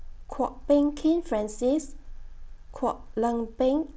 Kwok Peng Kin Francis Kwek Leng Beng